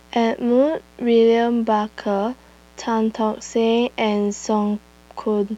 Edmund William Barker Tan Tock Seng and Song Koon